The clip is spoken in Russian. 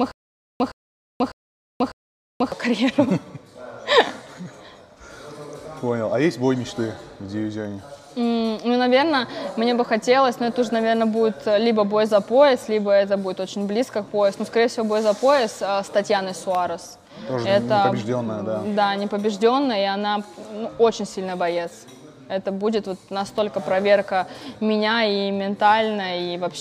мы карьеру. Понял. А есть бой мечты в дивизионе? Ну, наверное, мне бы хотелось, но это уже, наверное, будет э, либо бой за пояс, либо это будет очень близко к поясу. Ну, но, скорее всего, бой за пояс а, с Татьяной Суарес. Тоже это, непобежденная, да. Да, непобежденная, и она ну, очень сильный боец. Это будет вот настолько проверка меня и ментально, и